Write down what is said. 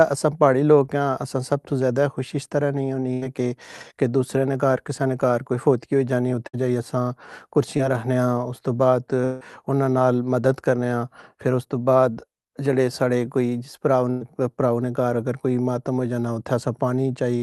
اسساں پہاڑی لوگ آں، اسساں خوشی سب تو زیادہ اس طراں ہونی اے کے دوسرے نے کھر کساں نے کھرجیڑی کوئی فوتگی ہوجانی اے، اتھے جائی اسساں کرسیاں رکھنے آں، استو بعد اننا نال مدد کرنے آں، پھر استو بعد جیڑے ساڑے کوئی، جس پراو نے پراو نے کھر اگر کوئی ماتم ہو جانا تے اسساں پانی چائی